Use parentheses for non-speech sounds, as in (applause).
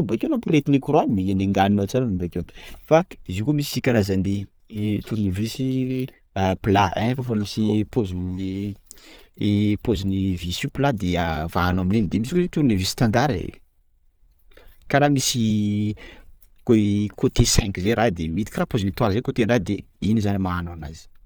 bakeo anao poretin'ny courant io; minan'ny anganinao tsara anao bakeo, fa izy io koa misy karazany tornevisy plat ein! _x000D_ Fa efa misy pôzin'ny (hesitation) pôzin'ny visy io plat dia vahanao amin'iny de misy hoe: tornevisy standart e! kara misy co- côte cinq zay raha iode mety, kara pôzin' ny étoile zay côté ny raha io de, iny zany hamahanao anazy.